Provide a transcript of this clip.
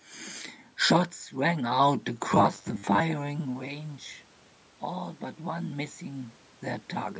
Shots rang out across the firing range, all but one missing their